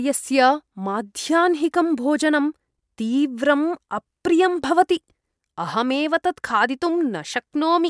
माध्याह्निकं भोजनं तीव्रम् अप्रियं भवति, अहमेव तत् खादितुं न शक्नोमि।